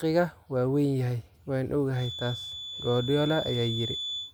waa weyn yahay, waan ogahay taas," Guardiola ayaa yiri."